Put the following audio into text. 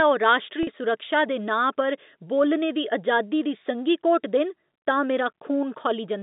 ओह् राश्ट्री सुरक्षा दे नांऽ पर बोलने दी अजादी दी संघी घोटदे न तां मेरा खून खौली